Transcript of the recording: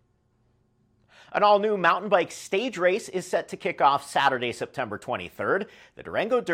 An all new mountain bike stage race is set to kick off Saturday, September 23rd. The Durango